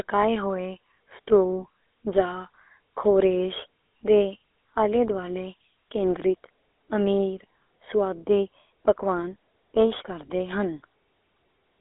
پکائے ہوئے سٹو جا خورش دے آلے دوالے مرکوز امیر سُواد والے پکوان پیش کردے ہن۔